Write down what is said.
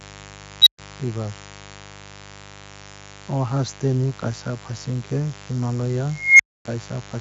twuibar. O haste ni kaisa fasing khe himalaya kaisa